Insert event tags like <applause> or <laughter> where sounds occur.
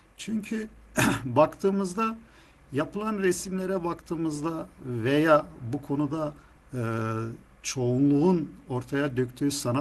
Çünkü <clears throat> <laughs> baktığımızda yapılan resimlere baktığımızda veya bu konuda e, çoğunluğun ortaya döktüğü sanat